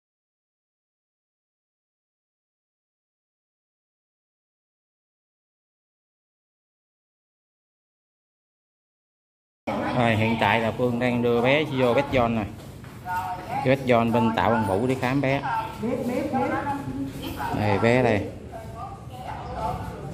Rồi, hiện tại là Phương đang đưa bé vô bếp John nè bếp John bên tạo bằng vũ đi khám bé Này bé đây